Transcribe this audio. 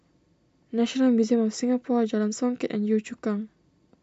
National Museum of Singapore Jalan Songket and Yio Chu Kang